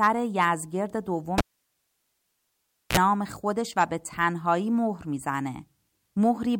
یزگرد دوم نام خودش و به تنهایی مهر میزنه. مهری